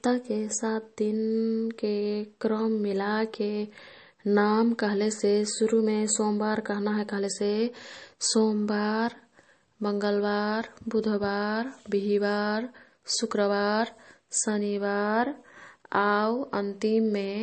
हप्ताके सात दिनके क्रम मिलाके नाम कह्लेसे सुरुमे सोमबार कह्ना हे कह्लेसे सोमबार, मंगलबार, बुधबार, बिहिबार, शुक्रबार, शनिबार आउ अन्तिम मे